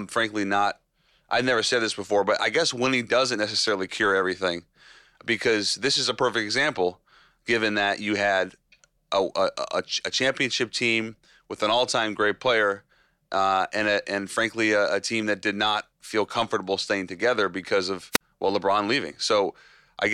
I'm frankly not. I've never said this before, but I guess winning doesn't necessarily cure everything, because this is a perfect example. Given that you had a, a, a, a championship team with an all-time great player, uh, and a, and frankly a, a team that did not feel comfortable staying together because of well LeBron leaving. So I